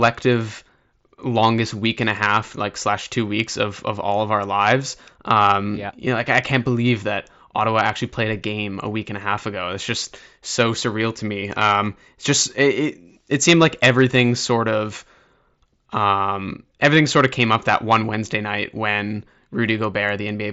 collective longest week and a half, like slash two weeks of of all of our lives. Um, yeah. You know, like I can't believe that Ottawa actually played a game a week and a half ago. It's just so surreal to me. Um, it's just it, it, it seemed like everything sort of um, everything sort of came up that one Wednesday night when Rudy Gobert, the NBA